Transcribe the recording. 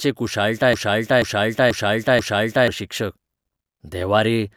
कुशळटायेचो प्रशिक्षक. देवा रे,